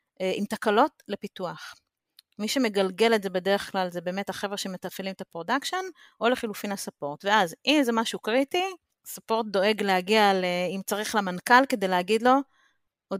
אה, עם תקלות לפיתוח. מי שמגלגל את זה בדרך כלל זה באמת החבר'ה שמתפעלים את הפרודקשן, או לחילופין הספורט. ואז אם זה משהו קריטי, ספורט דואג להגיע, ל, אם צריך, למנכ"ל כדי להגיד לו,